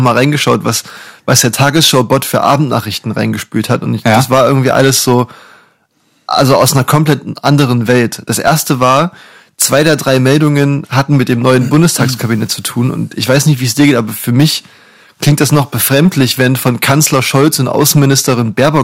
nochmal reingeschaut, was, was der Tagesschau-Bot für Abendnachrichten reingespült hat. Und ich, ja. das war irgendwie alles so, also aus einer komplett anderen Welt. Das erste war, zwei der drei Meldungen hatten mit dem neuen Bundestagskabinett zu tun. Und ich weiß nicht, wie es dir geht, aber für mich klingt das noch befremdlich, wenn von Kanzler Scholz und Außenministerin Baerbock